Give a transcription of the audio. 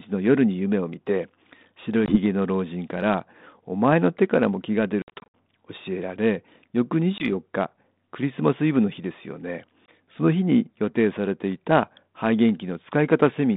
の夜に夢を見て白げの老人から「お前の手からも気が出る」と教えられ翌24日クリスマスイブの日ですよねその日に予定されていた肺元気の使い方セミ